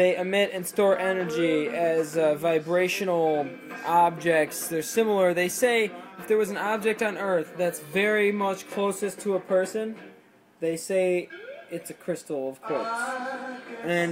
they emit and store energy as uh, vibrational objects. They're similar. They say if there was an object on Earth that's very much closest to a person, they say it's a crystal, of course. And